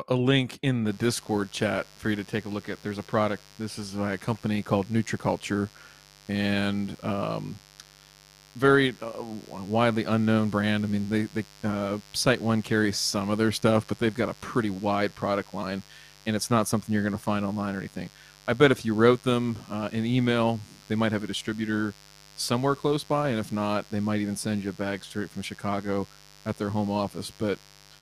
a, link in the Discord chat for you to take a look at. There's a product. This is by a company called NutriCulture, and um, very uh, widely unknown brand. I mean, they they uh, Site One carries some of their stuff, but they've got a pretty wide product line, and it's not something you're going to find online or anything. I bet if you wrote them uh, an email, they might have a distributor somewhere close by, and if not, they might even send you a bag straight from Chicago at their home office. But